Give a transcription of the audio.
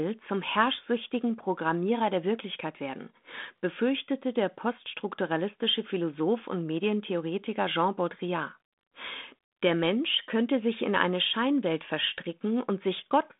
zum herrschsüchtigen Programmierer der Wirklichkeit werden, befürchtete der poststrukturalistische Philosoph und Medientheoretiker Jean Baudrillard. Der Mensch könnte sich in eine Scheinwelt verstricken und sich